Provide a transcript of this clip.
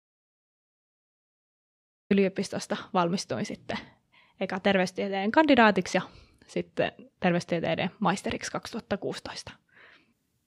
kansanterveystieteisiin yliopistosta valmistuin sitten eka terveystieteen kandidaatiksi ja sitten terveystieteiden maisteriksi 2016.